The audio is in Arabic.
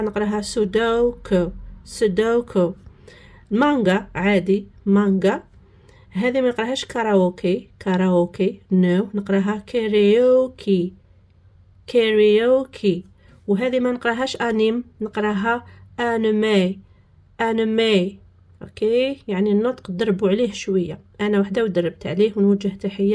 نقراها سودوكو سودوكو مانغا عادي مانغا هذه ما نقراهاش كاراوكي كاراوكي نو نقراها كاريوكي كاريوكي وهذه ما نقراهاش انيم نقراها انمي انمي اوكي يعني النطق دربوا عليه شويه انا وحده ودربت عليه ونوجه تحيه